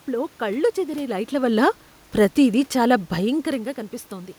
కళ్ళు చెదిరే లైట్ల వల్ల ప్రతిదీ చాలా భయంకరంగా కనిపిస్తోంది.